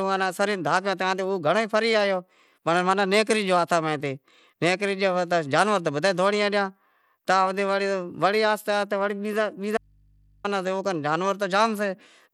سری وری ہو گھنڑے فری آیو ماناں نیکری گیو ہاتھاں میں تھی، نیکری گیو تو جانور تو بدہا ئی دہوڑی ہالیا۔ تاں بیزا ماناں کر جانور تاں زام سیں